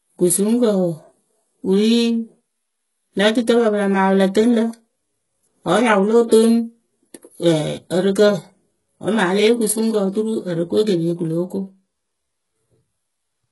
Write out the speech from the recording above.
Kɨsuŋkǝ wǝǝ wɨ ri lǝh ǝtɨtǝpǝ pɨ la maa pɨ lǝ tɨŋ lǝ wǝ́ wɨ ya wɨ lóo toŋ ǝrɨkǝ wǝ́ maa lée yee kɨsuŋkǝ oturu ǝrɨkǝ we kɨ re kɨ lóo ko.